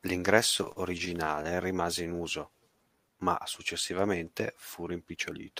L'ingresso originale rimase in uso, ma successivamente fu rimpicciolito.